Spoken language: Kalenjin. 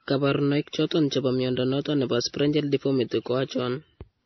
Kabarunaik choton chebo mnyondo noton nebo Sprengel deformity ko achon ?